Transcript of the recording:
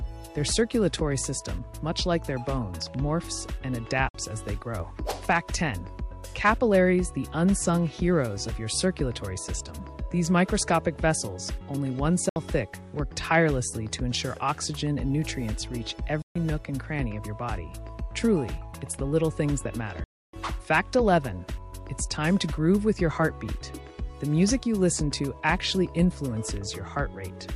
Their circulatory system, much like their bones, morphs and adapts as they grow. Fact 10. Capillaries, the unsung heroes of your circulatory system. These microscopic vessels, only one cell thick, work tirelessly to ensure oxygen and nutrients reach every nook and cranny of your body. Truly, it's the little things that matter. Fact 11. It's time to groove with your heartbeat. The music you listen to actually influences your heart rate.